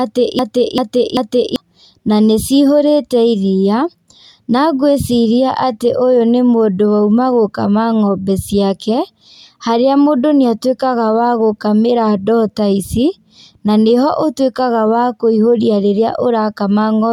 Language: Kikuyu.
na nĩcihũrĩte iria, na ngwĩciria atĩ ũyũ nĩ mũndũ wauma gũkama ng'ombe ciake, harĩa mũndũ nĩatuĩkaga wa gũkamĩra ndoo ta ici, na nĩho ũtuĩkaga wa kũihũria rĩrĩa ũrakama